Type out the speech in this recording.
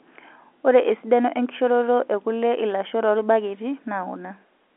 Ore esidano enkishoroto ekule ilashoo torbaketi naa kuna;